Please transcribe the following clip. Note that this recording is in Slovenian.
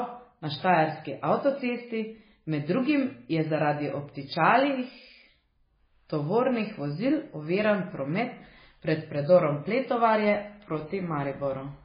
na štajerski avtocesti, med drugim je zaradi obtičalih tovornih vozil oviran promet pred predorom Pletovarje proti Mariboru.